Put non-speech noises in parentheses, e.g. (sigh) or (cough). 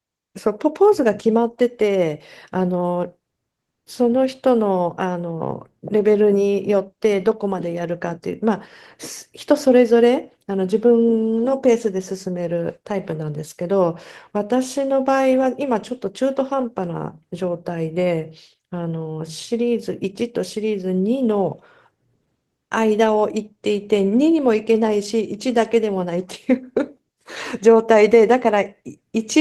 そう、ポポーズが決まってて、あの、その人の、あのレベルによってどこまでやるかっていう、まあ、す人それぞれあの自分のペースで進めるタイプなんですけど私の場合は今ちょっと中途半端な状態であのシリーズ1とシリーズ2の間を行っていて2にも行けないし1だけでもないっていう (laughs) 状態でだからい1